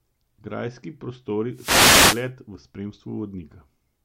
Grajski prostori so na ogled v spremstvu vodnika.